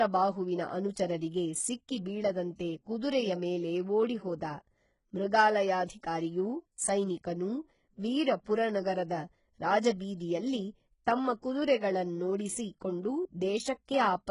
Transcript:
ಸಮರಬಾಹುವಿನ ಅನುಚರರಿಗೆ ಸಿಕ್ಕಿ ಬೀಳದಂತೆ ಕುದುರೆಯ ಮೇಲೆ ಓಡಿಹೋದ, ಮೃಗಾಲಯಾಧಿಕಾರಿಯೂ, ಸೈನಿಕನೂ, ವೀರ ಪುರನಗರದ ರಾಜಬೀದಿಯಲ್ಲಿ ತಮ್ಮ ಕುದುರೆಗಳ ನ್ನೋಡಿಸಿ ಕೊಂಡು ದೇಶಕ್ಕೇ